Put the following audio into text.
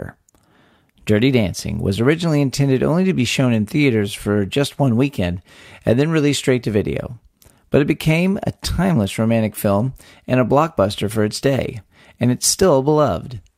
Dirty Dancing was originally intended only to be shown in theaters for just one weekend and then released straight to video. But it became a timeless romantic film and a blockbuster for its day, and it's still beloved.